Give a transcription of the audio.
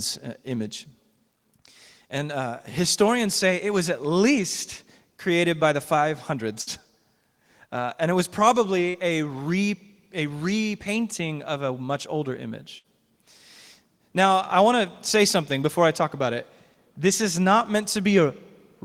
uh, image. And uh, historians say it was at least created by the 500s. Uh, and it was probably a, re, a repainting of a much older image. Now, I want to say something before I talk about it this is not meant to be a